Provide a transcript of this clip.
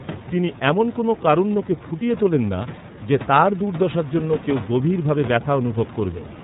তিনি এমন কোনও কারুণ্যকে ফুটিয়ে তোলেন না যে, তাঁর দুর্দশার জন্য কেউ গভীর ভাবে ব্যথা অনুভব করবেন।